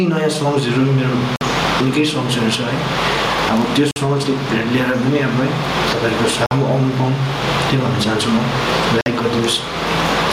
नयाँ सङ्ग्सहरू मेरो निकै सङ्ग्सहरू छ है अब त्यो सोच लिएर पनि अब है तपाईँहरूको सामु आउनु पाउँ त्यो भन्न चाहन्छु म लाइक गरिदिनुहोस्